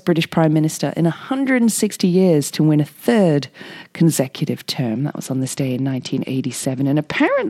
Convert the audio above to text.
British Prime Minister in 160 years to win a third consecutive term. That was on this day in 1987. And apparently,